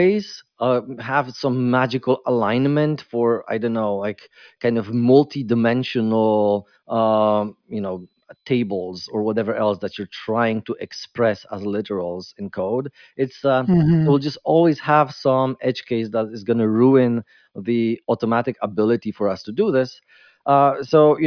uh, have some magical alignment for i don't know like kind of multi-dimensional um, you know tables or whatever else that you're trying to express as literals in code it's uh, mm-hmm. it will just always have some edge case that is going to ruin the automatic ability for us to do this uh, so you